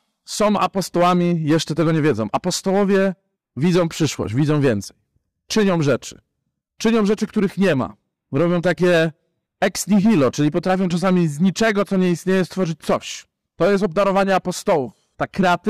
są apostołami, jeszcze tego nie wiedzą. Apostołowie widzą przyszłość, widzą więcej. Czynią rzeczy. Czynią rzeczy, których nie ma. Robią takie ex nihilo, czyli potrafią czasami z niczego, co nie istnieje, stworzyć coś. To jest obdarowanie apostołów ta kreatywność,